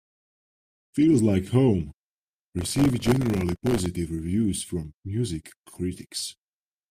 "Feels Like Home" received generally positive reviews from music critics.